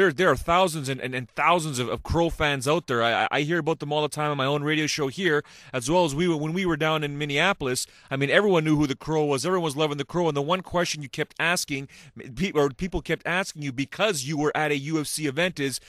there there are thousands and, and, and thousands of, of, Crow fans out there. I, I hear about them all the time on my own radio show here, as well as we were, when we were down in Minneapolis. I mean, everyone knew who the Crow was. Everyone was loving the Crow. And the one question you kept asking, or people kept asking you because you were at a UFC event, is